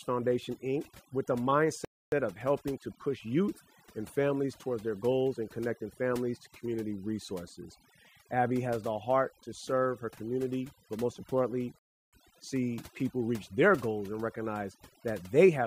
Foundation Inc. with the mindset of helping to push youth and families towards their goals and connecting families to community resources. Abby has the heart to serve her community, but most importantly, see people reach their goals and recognize that they have